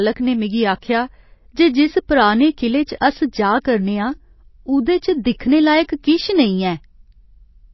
चालक ने मिगी आखेआ जे जिस पुराने किले च अस जा करने आं, ओह्दे च दिक्खने लायक किश नेईं ऐ।